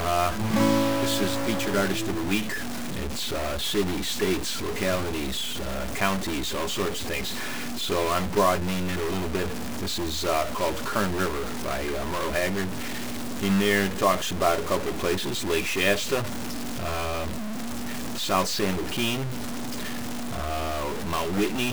Uh, this is Featured Artist of the Week. It's uh, cities, states, localities, uh, counties, all sorts of things. So I'm broadening it a little bit. This is uh, called Kern River by uh, Merle Haggard. In there, it talks about a couple places, Lake Shasta, uh, South San Joaquin, uh, Mount Whitney.